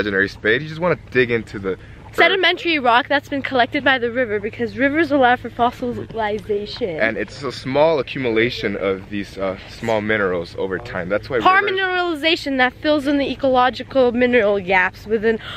imaginary spade, you just want to dig into the sedimentary rock that's been collected by the river because rivers allow for fossilization. And it's a small accumulation of these uh, small minerals over time. That's why permineralization that fills in the ecological mineral gaps within.